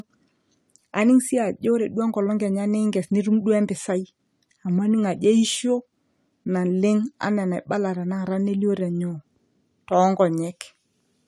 aning sii ajo ore duo enkolong kenya duo ninkees nitum duo empisai amu aning ajo eisho naleng anaa enaibala tenakata nelio tenyoo tonkonyek.